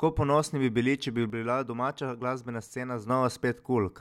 ponosni bi bili, če bi bila domača glasbena scena znova spet kul,